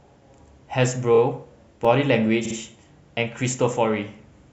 Hasbro Body Language and Cristofori